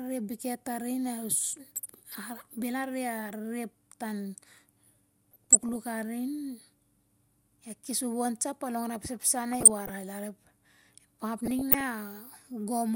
rere bikhet arin, ap bel a rere tar ep puklun arin, al kes wowon sa ap al longrai ep sa na i warai. Ap ning na a gom